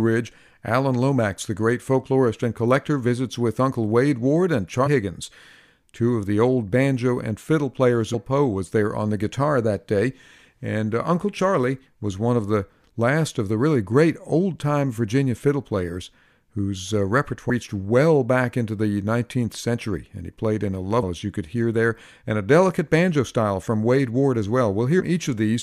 Ridge. Alan Lomax, the great folklorist and collector, visits with Uncle Wade Ward and Charlie Higgins. Two of the old banjo and fiddle players Poe was there on the guitar that day, and uh, Uncle Charlie was one of the last of the really great old time Virginia fiddle players whose uh, repertoire reached well back into the 19th century, and he played in a lovely as you could hear there, and a delicate banjo style from Wade Ward as well. We'll hear each of these